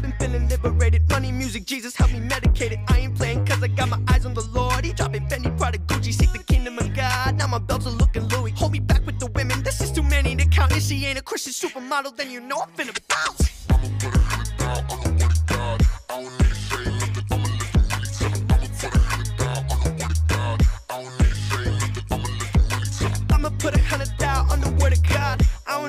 Jesus, help me medicate it. I ain't playing cause I got my eyes on the Lord. He dropping Fendi, Prada, Gucci, seek the kingdom of God. Now my belts are looking Louis. Hold me back with the women, this is too many to count. If she ain't a Christian supermodel, then you know I'm finna bounce. I'ma put it down, I'ma put it down. I don't